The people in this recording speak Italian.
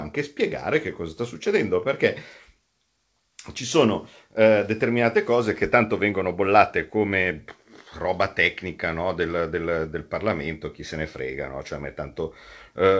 anche spiegare che cosa sta succedendo, perché ci sono eh, determinate cose che tanto vengono bollate come roba tecnica no? del, del, del, Parlamento, chi se ne frega, no? cioè a me tanto eh,